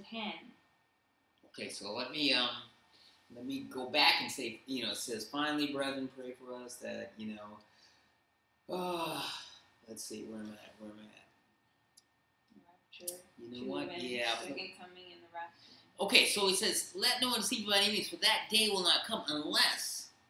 hand. Okay, so let me um let me go back and say, you know, it says, finally, brethren, pray for us that, you know, oh, Let's see, where am I at? Where am I at? Rapture. You know what? yeah. Second coming in the rapture. Okay, so he says, Let no one deceive you by any means, for that day will not come unless